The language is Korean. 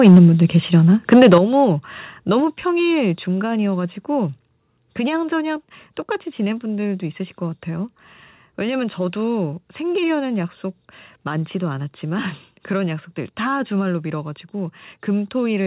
있는 분들 계시려나? 근데 너무 너무 평일 중간이어가지고 그냥저냥 똑같이 지낸 분들도 있으실 것 같아요. 왜냐면 저도 생기려는 약속 많지도 않았지만 그런 약속들 다 주말로 미뤄가지고 금토일을